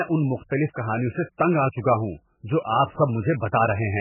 ان مختلف کہانیوں سے تنگ آ چکا ہوں جو آپ سب مجھے بتا رہے ہیں۔